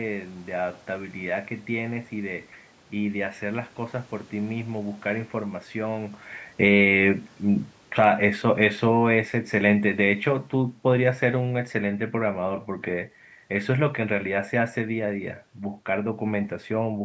de, de adaptabilidad que tienes y de, y de hacer las cosas por ti mismo, buscar información, eh, mm, o sea, eso, eso es excelente. De hecho, tú podrías ser un excelente programador porque eso es lo que en realidad se hace día a día, buscar documentación,